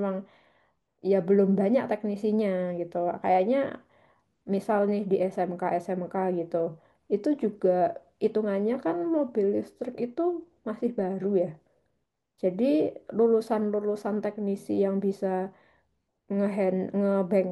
memang ya belum banyak teknisinya gitu kayaknya misal nih di SMK SMK gitu itu juga hitungannya kan mobil listrik itu masih baru ya jadi lulusan-lulusan teknisi yang bisa ngehen ngebengkel